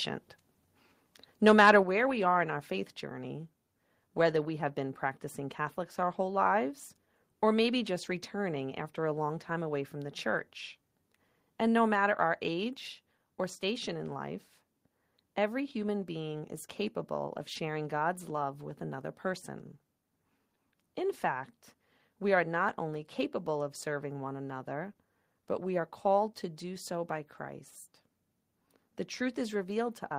efficient. No matter where we are in our faith journey, whether we have been practicing Catholics our whole lives, or maybe just returning after a long time away from the church, and no matter our age or station in life, every human being is capable of sharing God's love with another person. In fact, we are not only capable of serving one another, but we are called to do so by Christ. The truth is revealed to